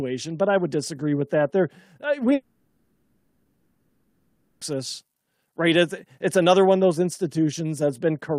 situation, but I would disagree with that. There, uh, we Marxists, right? It's, it's another one of those institutions that's been